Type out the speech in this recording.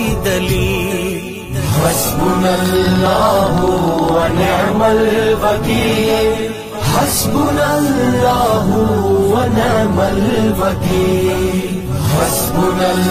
دلی حسبنا اللہ و نعم حسب حسبنا اللہ ونعم الوكيل حسبنا